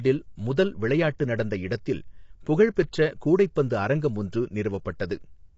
முதல் விளையாட்டு நடந்த இடத்தில் புகழ் பெற்ற கூடைப்பந்து அரங்கம் ஒன்று நிறுவப்பட்டது.